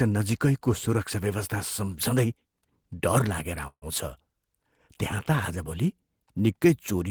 नजिकैको सुरक्षा व्यवस्था सम्झँदै डर लागेर आउँछ, त्यहाँ त आजभोलि निकै चोरी